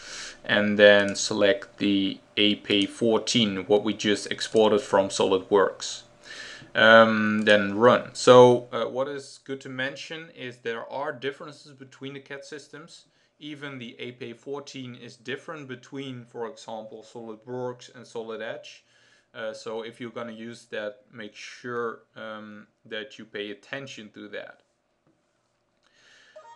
and then select the AP14, what we just exported from SolidWorks. Um, then run. So uh, what is good to mention is there are differences between the CAD systems. Even the AP14 is different between, for example, SolidWorks and Solid Edge. Uh, so if you're going to use that, make sure um, that you pay attention to that.